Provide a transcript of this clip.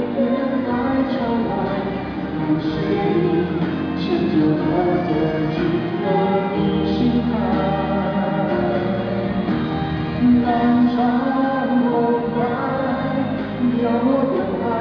我海，让我